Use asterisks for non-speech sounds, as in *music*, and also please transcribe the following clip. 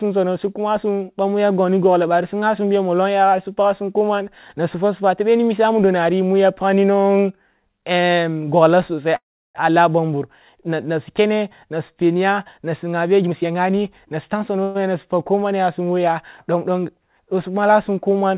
sum nsono, su kumasum ъmu ya gogni goggla barri su ghasum biya mollong yaga- su pagasum koman nasu fa su fwa, tebe ni isa mudori ya pag nwong *hesitation* goggla sosai a bambur na n su kene nasu peni ya, na su gha biya gimu suya ghani, na su tahnsono, na su pag koman yasum wo yoh domdom *hesitation* ъo su malasum koman